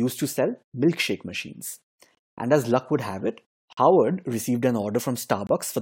used to sell milkshake machines. And as luck would have it, Howard received an order from Starbucks for